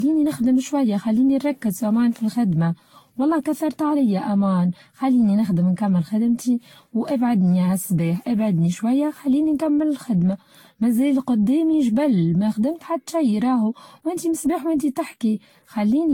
خليني نخدم شوية خليني نركز فأمان فالخدمة، والله كثرت عليا أمان، خليني نخدم نكمل خدمتي وأبعدني يا عالصباح أبعدني شوية خليني أكمل الخدمة ما زال قدامي جبل ما خدمت حتى يراهو ونتي من الصباح ونتي تحكي خليني